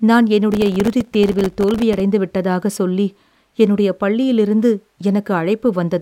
நான் என்னுடைய இறுதித் தேர்வில் தோல்வியடைந்துவிட்டதாகச் சொல்லி என்னுடைய பள்ளியிலிருந்து எனக்கு அழைப்பு வந்தது.